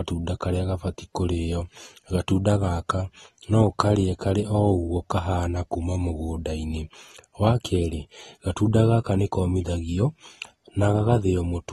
gatunda karĩa gabatie kũrĩo, gatunda gaka no ũkarĩe karĩ oro ũguo kahana kuma mũgũnda-inĩ wa kerĩ gatunda gaka nĩ komithagio na gagathĩo mũtu